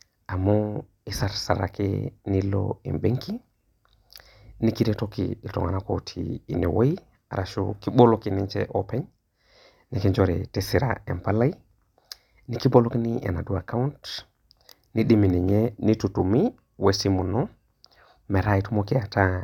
amu isarsar ake nilo embenki, nikiretoki iltunganak otii ine wuei arashu kiboloki ninche openy, nikinchori tisira empalai , nidimi ninye nitutumi we esimu ino metaa itumoki ataa